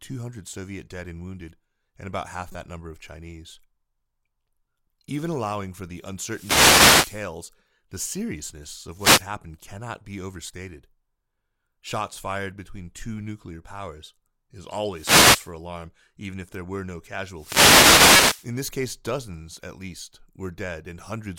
200 Soviet dead and wounded, and about half that number of Chinese. Even allowing for the uncertainty in the details, the seriousness of what had happened cannot be overstated. Shots fired between two nuclear powers is always cause for alarm, even if there were no casualties. In this case, dozens, at least, were dead and hundreds